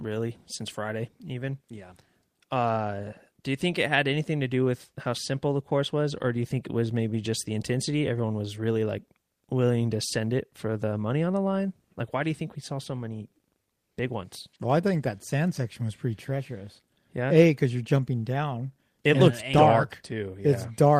really, since Friday, even. Yeah. Uh, do you think it had anything to do with how simple the course was, or do you think it was maybe just the intensity? Everyone was really like willing to send it for the money on the line. Like, why do you think we saw so many big ones? Well, I think that sand section was pretty treacherous. Yeah. A, because you're jumping down. It looks dark. dark. too. Yeah. It's dark,